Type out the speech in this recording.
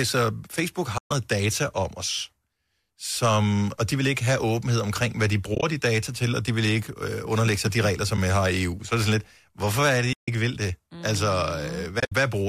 så Facebook har noget data om os som, og de vil ikke have åbenhed omkring, hvad de bruger de data til, og de vil ikke øh, underlægge sig de regler, som jeg har i EU. Så er det sådan lidt, hvorfor er det, I ikke vil det? Mm. Altså, øh, hvad, hvad bruger